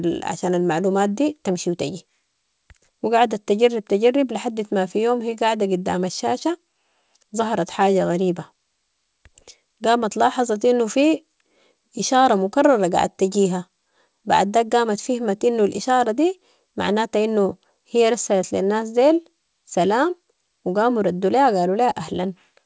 - عشان المعلومات دي تمشي و تجي، وقعدت تجرب تجرب لحد ما في يوم هي قعدة قدام الشاشة ظهرت حاجة غريبة، قامت لاحظت انو في اشارة مكررة قعدت تجيها بعد ذاك قامت فهمت انو الاشارة دي معناتو انو هي رسلت للناس دي سلام وقاموا ردوا ليها قالوا ليها اهلا